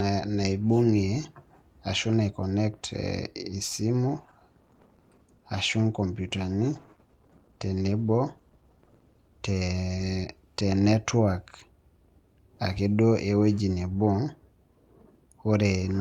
naibung'e ashu naikonnekt esimu ashu inkompyutani tenebo tee tenetwak ake duoo ewueji nebo ore